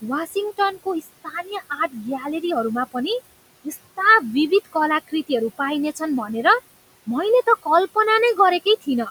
वासिङ्टनको स्थानीय आर्ट ग्यालरीहरूमा पनि यस्ता विविध कलाकृतिहरू पाइनेछन् भनेर मैले त कल्पना नै गरेकै थिइनँ।